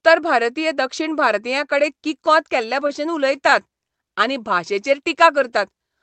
भारतीय दक्षिण भारतीयांकडेन किकोंत केल्लेभशेन उलयतात आनी भाशेचेर टिका करतात.